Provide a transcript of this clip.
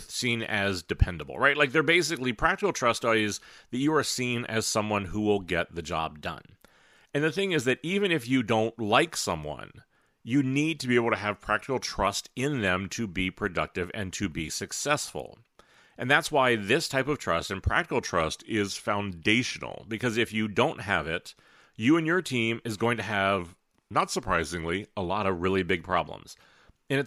seen as dependable, right? Like they're basically practical trust is that you are seen as someone who will get the job done. And the thing is that even if you don't like someone, you need to be able to have practical trust in them to be productive and to be successful. And that's why this type of trust and practical trust is foundational because if you don't have it, you and your team is going to have, not surprisingly, a lot of really big problems and it's